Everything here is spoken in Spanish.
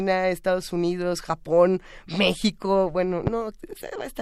China, Estados Unidos, Japón, México. Bueno, no, va a estar